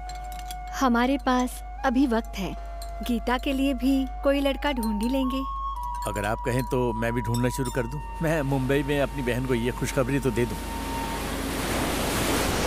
हमारे पास अभी वक्त है गीता के लिए भी कोई लड़का ढूंढ ही लेंगे अगर आप कहें तो मैं भी ढूंढना शुरू कर दूं। मैं मुंबई में अपनी बहन को ये खुशखबरी तो दे दूं।